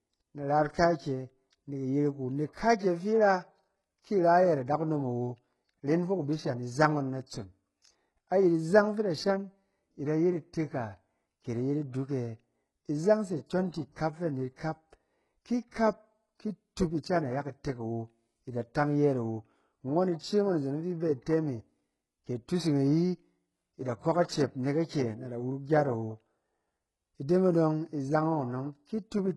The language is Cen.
na ra yit kaakyɛ nɛk iyerek wu. Nɛk kaakyɛ fi i ra ki i ra ayɛt adakunom awo, i ren fok i bi shan izang ngɔn natsong. Ayɛt izang fi da shan, i da yet itek a kɛ i da yet iduk e yɛ? Izang se kyɔng ti ikap fɛ anet kap, ki ikap, ki i tup ice nayak itek awo, i da tang yɛɛt awo. Ngɔn ice wu izen ɔng fi i bɛ itɛm e, kɛ itusung ayi, i da kok acɛp, nɛk akyɛ, a da worok gyat awo. Ide me dɔng izang ɔng anɔng, ki tup